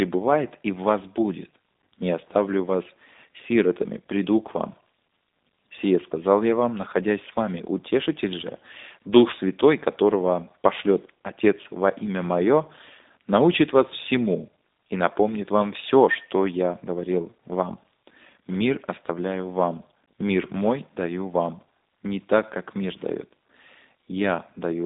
пребывает и в вас будет. Не оставлю вас сиротами, приду к вам. Сие сказал я вам, находясь с вами. Утешитель же, Дух Святой, которого пошлет Отец во имя Мое, научит вас всему и напомнит вам все, что я говорил вам. Мир оставляю вам, мир мой даю вам, не так, как мир дает. Я даю